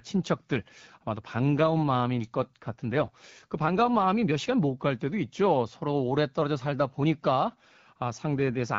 친척들 아마도 반가운 마음일 것 같은데요. 그 반가운 마음이 몇 시간 못 갈 때도 있죠. 서로 오래 떨어져 살다 보니까 아, 상대에 대해서